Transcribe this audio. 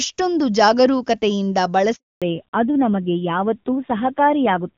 ಅಷ್ಱೊಂದು ಜಾಗರೂಕತೆಯಿಂದ ಬಳಸಿದರೆ ಅದು ನಮಗೆ ಯಾವತ್ತೂ ಸಹಕಾರಿಯಾಗುತ್ತದೆ.